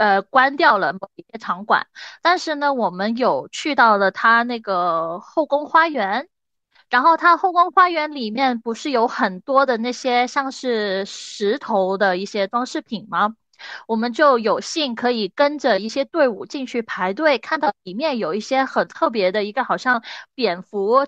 呃关掉了某一些场馆。但是呢，我们有去到了它那个后宫花园，然后它后宫花园里面不是有很多的那些像是石头的一些装饰品吗？我们就有幸可以跟着一些队伍进去排队，看到里面有一些很特别的一个好像蝙蝠